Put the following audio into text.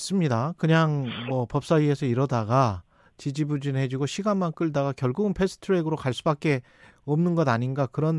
있습니다. 그냥 뭐 법사위에서 이러다가 지지부진해지고 시간만 끌다가 결국은 패스트트랙으로 갈 수밖에 없는 것 아닌가